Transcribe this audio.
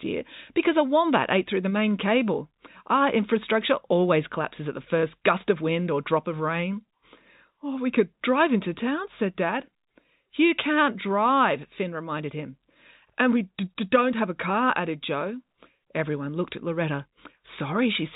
year because a wombat ate through the main cable. Our infrastructure always collapses at the first gust of wind or drop of rain. Oh, we could drive into town, said Dad. You can't drive, Finn reminded him. And we d- d- don't have a car, added Joe. Everyone looked at Loretta. Sorry, she